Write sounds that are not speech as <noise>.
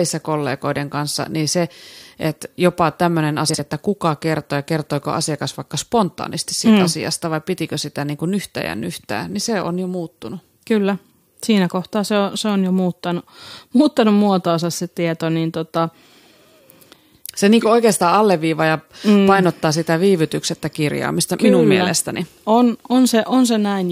välissä kollegoiden kanssa, niin se, että jopa tämmöinen asia, että kuka kertoo ja kertoiko asiakas vaikka spontaanisti siitä mm. asiasta vai pitikö sitä niin kuin ja yhtään, niin se on jo muuttunut. Kyllä, siinä kohtaa se on, se on jo muuttanut, <laughs> muuttanut muotoansa se tieto, niin tota, se niin oikeastaan alleviiva ja mm. painottaa sitä viivytyksettä kirjaamista Kyllä. minun mielestäni. On, on, se, on se näin